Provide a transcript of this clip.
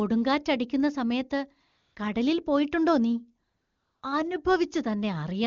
കൊടുങ്കാറ്റക്കടിക്കുന്ന സമയത്ത് കടലിൽ പോയിട്ടുണ്ടോ നീ? അനുഭവിച്ചു തന്നെ അറിയണം.